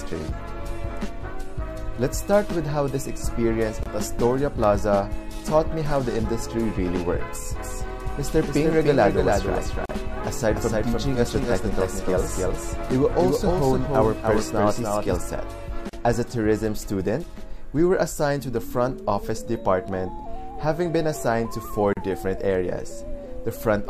Let's start with how this experience at Astoria Plaza taught me how the industry really works. Mr. Ping Regalado was right. Aside from teaching us the technical skills, they will also hone our personality skill set. As a tourism student, we were assigned to the front office department, having been assigned to four different areas the front